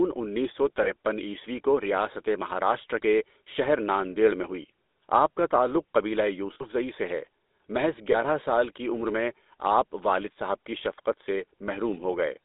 انیس سو ترپن عیسوی کو ریاستِ مہاراشٹرا کے شہر ناندیڑ میں ہوئی۔ آپ کا تعلق قبیلۂ یوسف زئی سے ہے۔ محض گیارہ سال کی عمر میں آپ والد صاحب کی شفقت سے محروم ہو گئے۔